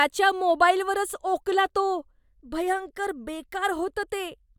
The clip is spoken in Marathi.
त्याच्या मोबाईलवरच ओकला तो. भयंकर बेकार होतं ते.